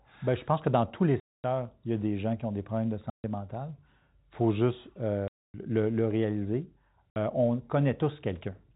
Ben, je pense que dans tous les secteurs, il y a des gens qui ont des problèmes de santé mentale. Il faut juste le, réaliser. on connaît tous quelqu'un